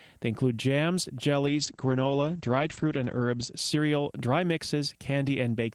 They include jams, jellies, granola, dried fruit and herbs, cereal, dry mixes, candy, and baked